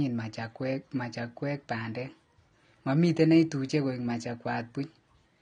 machakwek bandek momi neituche koik machakwat puch